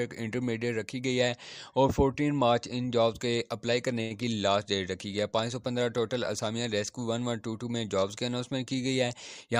intermediate रखी गई है और फोर्टीन मार्च इन जॉब्स के अप्लाई करने की लास्ट डेट रखी गई है पाँच सौ पंद्रह टोटल असामिया rescue one one two two में जॉब्स की अनाउंसमेंट की गई है